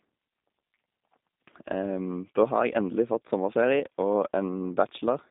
Da har jeg endelig fått sommerferie, og en bachelor.